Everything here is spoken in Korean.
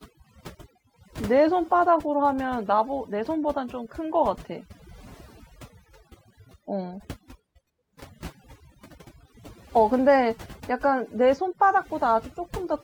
내 손바닥으로 하면 나보, 내 손보단 좀 큰 거 같아. 어. 어, 근데 약간 내 손바닥보다 아주 조금 더